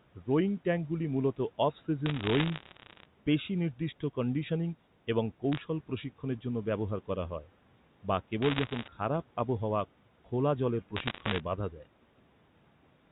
Rowing ট্যাঙ্কগুলি মূলত off season rowing, পেশী নির্দিষ্ট কন্ডিশনিং এবং কৌশল প্রশিক্ষণের জন্য ব্যবহার করা হয়, বা কেবল যখন খারাপ আবহাওয়া খোলা জলের প্রশিক্ষণে বাধা দেয়।